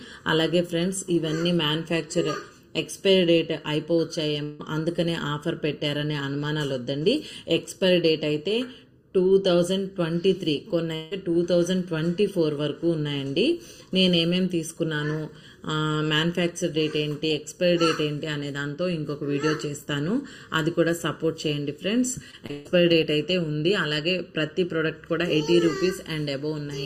అలాగే ఫ్రెండ్స్ ఇవన్నీ manufacture expiry date అయిపోవచ్చాయేమో అందుకనే ఆఫర్ పెట్టారనే అనుమానాలు వద్దండి ఎక్స్పైరీ డేట్ అయితే టూ థౌజండ్ ట్వంటీ త్రీ కొన్ని టూ థౌజండ్ ట్వంటీ ఫోర్ వరకు ఉన్నాయండి నేను ఏమేమి తీసుకున్నాను మ్యానుఫ్యాక్చర్ డేట్ ఏంటి ఎక్స్పైరీ డేట్ ఏంటి అనే దాంతో ఇంకొక వీడియో చేస్తాను అది కూడా సపోర్ట్ చేయండి ఫ్రెండ్స్ ఎక్స్పైరీ డేట్ అయితే ఉంది అలాగే ప్రతి ప్రోడక్ట్ కూడా ఎయిటీ రూపీస్ అండ్ అబోవ్ ఉన్నాయి